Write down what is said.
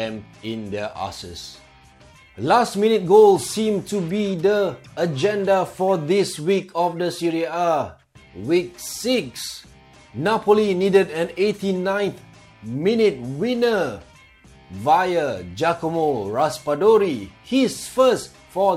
them in their asses. Last minute goals seem to be the agenda for this week of the Serie A. Week 6. Napoli needed an 89th minute winner via Giacomo Raspadori, his first for